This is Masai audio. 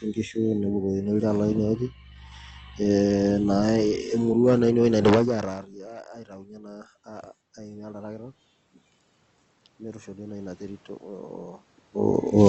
inkishu neyeu ilchalai ineweji, naa emurua naa ineweji naidipaki ataaruyan aitayunye naa aimie oltarakita neitushuli naa ina terit o